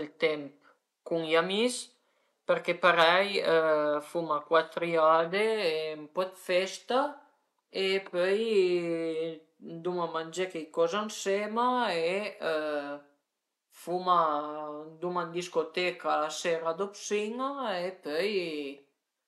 ël temp cun i amis perché parei fuma cuat riade e ën po d'festa e pöi anduma mangé cheicoza ënsema e fuma anduma ën discoteca la seira dop sin-a e e pöi